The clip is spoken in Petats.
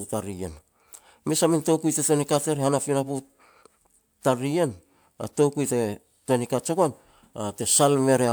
tariri ien. Mes a min toukui te ten kat e ria han a pinapo tariri ien, toukui te tuan ni kaj e goan, te sal me ria,